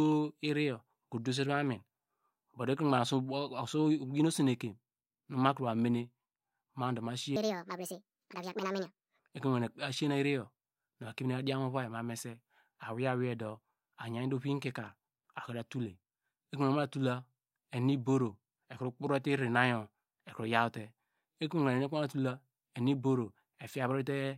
ariyor odesete mu iwin amin but ekre no ogbanke okro von osen kem nu markro va meni madu ma siye iriyorbma vresay mada kro ja kpene aminoyor ekrenu ogbanki asiye nu iriyor makimi tadian mu vovai ma mese awei do ayite oviyor kikar ata tule ekro nu ogbanke oho mate tula enu iboro ekro krote irinu yor eyawte ekre nu ogbanke oho mata tula eni iboro ekro kprote